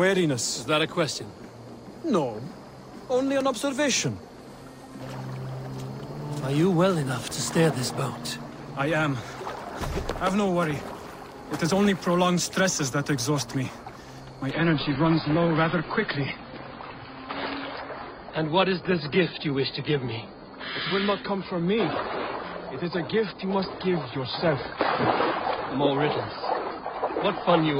wariness. Is that a question? No. Only an observation. Are you well enough to steer this boat? I am. Have no worry. It is only prolonged stresses that exhaust me. My energy runs low rather quickly. And what is this gift you wish to give me? It will not come from me. It is a gift you must give yourself. More riddles. What fun you